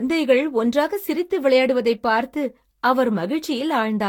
குழந்தைகள் ஒன்றாகச் சிரித்து விளையாடுவதைப் பார்த்து அவர் மகிழ்ச்சியில் ஆழ்ந்தார்.